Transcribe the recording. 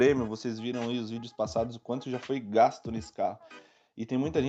prêmio, vocês viram aí os vídeos passados, o quanto já foi gasto nesse carro. E tem muita